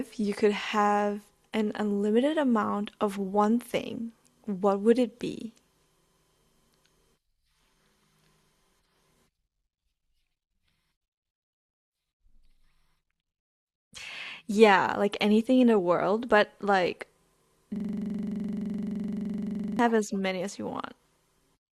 you could have an unlimited amount of one thing, what would it be? Yeah, like anything in the world, but like have as many as you want.